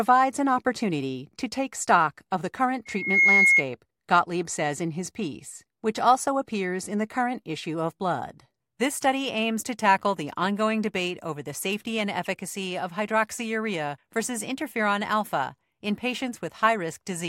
provides an opportunity to take stock of the current treatment landscape, Gotlib says in his piece, which also appears in the current issue of Blood. This study aims to tackle the ongoing debate over the safety and efficacy of hydroxyurea versus interferon alpha in patients with high risk